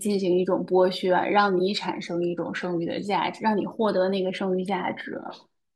进行一种剥削，让你产生一种剩余的价值，让你获得那个剩余价值。